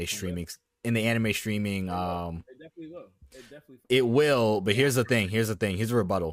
streaming in the anime streaming um it definitely will it definitely it will but here's the thing here's the thing here's a rebuttal